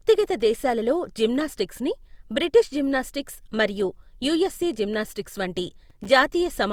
వ్యక్తిగత దేశాలలో, జిమ్నాస్టిక్స్ని, బ్రిటిష్ జిమ్నాస్టిక్స్ మరియు యుఎస్ఎ జిమ్నాస్టిక్స్ వంటి జాతీయ